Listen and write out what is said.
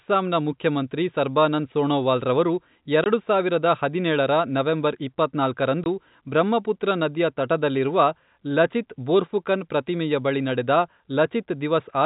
ಅಸ್ಸಾಂನ ಮುಖ್ಯಮಂತ್ರಿ ಸರ್ಬಾನಂದ್ ಸೋಣೋವಾಲ್ರವರು, ಎರಡು ಸಾವಿರದ ಹದಿನೇಳರ ನವೆಂಬರ್ ಇಪ್ಪತ್ನಾಲ್ಕರಂದು, ಬ್ರಹ್ಮಪುತ್ರ ನದಿಯ ತಟದಲ್ಲಿರುವ ಲಚಿತ್ ಬೋರ್ಫುಕನ್ ಪ್ರತಿಮೆಯ ಬಳಿ ನಡೆದ ಲಚಿತ್ ದಿವಸ್